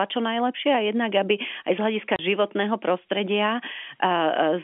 čo najlepšie a jednak, aby aj z hľadiska životného prostredia